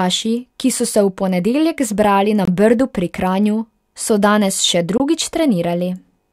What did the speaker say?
ki so se v ponedeljek zbrali na Brdu pri Kranju, so danes še drugič trenirali.